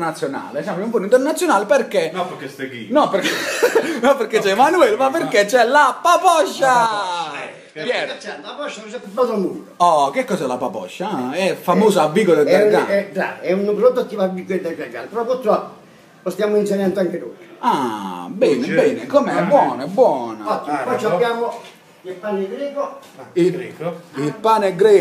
internazionale, siamo in un forno internazionale perché... No perché stai qui. No perché, no, perché no, c'è Emanuele, ma perché c'è la paposcia! eh. eh Piero. C'è la paposcia non c'è è proprio nulla. Oh, che cos'è la paposcia? È famosa a Vigo del Gargano. È, è, è un prodotto tipo a Vigo del Gargano, però purtroppo lo stiamo insegnando anche noi. Ah, bene, bene, com'è? Buona, ah. buona. Ottimo, ah, poi abbiamo il pane greco? Ah, il, greco. il pane greco.